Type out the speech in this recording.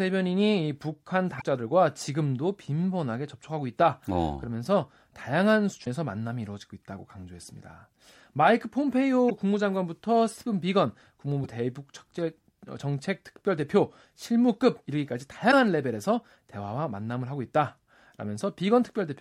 대변인이 북한 당국자들과 지금도 빈번하게 접촉하고 있다. 어. 그러면서 다양한 수준에서 만남이 이루어지고 있다고 강조했습니다. 마이크 폼페이오 국무장관부터 스븐 비건 국무부 대북 척제 어, 정책 특별 대표 실무급 이르기까지 다양한 레벨에서 대화와 만남을 하고 있다. 라면서 비건 특별대표가